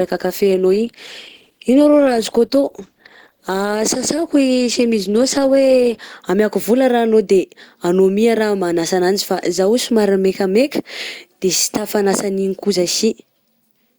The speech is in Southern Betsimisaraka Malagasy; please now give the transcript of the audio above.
kafe anao igny! _x000D_ Ino arô azoko atao? _x000D_ Sasako i chemisenao sa hoe omeako vola raha anao de anao my raha magnasa agnanjy fa zaho io somary mekameka de sy tafanasa an'igny koa zah sy.